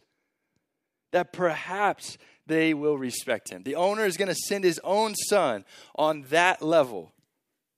that perhaps they will respect him. The owner is going to send his own son on that level